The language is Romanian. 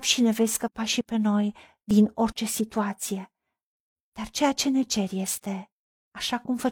și ne vei scăpa și pe noi din orice situație. Dar ceea ce ne cer este, așa cum făcea